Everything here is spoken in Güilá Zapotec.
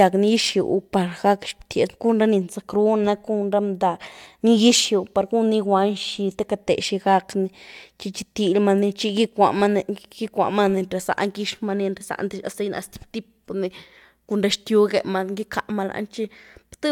ni izhiu par gac' xtíez maa, cun ra ni zac' ru na, cun ra mdag ni gyízhiu par gun ni gwaun xii te queity te chi gac' ni chi chitilymaa ni. chi icwuamaa lanyí icwuamaan entre záhn, quizhmaa entre záhn hasta inas tíep'-tíep' ni cun ra xtyugemaa rcamaa lan chi tïé